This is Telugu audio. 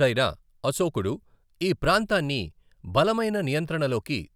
అశోకుడు ఈ ప్రాంతాన్ని బలమైన నియంత్రణలోకి